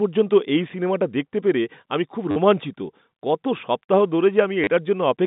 পর্যন্ত এই সিনেমাটা দেখতে পেরে আমি খুব রোমাঞ্চিত! কত সপ্তাহ ধরে যে আমি এটার জন্য